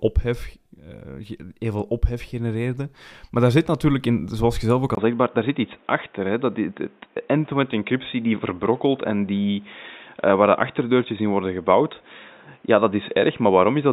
ophef eh, heel veel ophef genereerde. Maar daar zit natuurlijk, in, zoals je zelf ook al zegt, Bart, daar zit iets achter. Hè? Dat dit, het end-to-end encryptie die verbrokkelt en die, eh, waar de achterdeurtjes in worden gebouwd. Ja, dat is erg. Maar waarom is dat